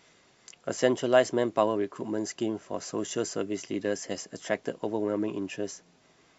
a centralised manpower recruitment scheme for social service leaders has attracted overwhelming interest